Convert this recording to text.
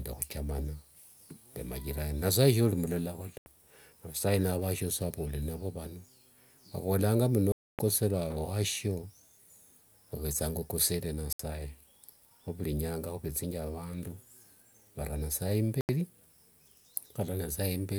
nikhumuchama. Nasaye solimulola ta, nasaye navashio volinavo vavo. Vavolanga nokosera ewashio, ovethangq okosere nasaye. Kho vulinyanga khuvethenge avandu vara nasaye imberi, nikhuakhara nasaye imberi